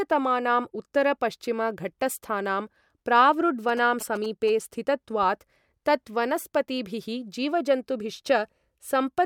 अन्यतमानाम् उत्तर पश्चिम घट्टस्थानां प्रावृड्वनां समीपे स्थितत्वात् तत् वनस्पतिभिः, जीवजन्तुभिश्च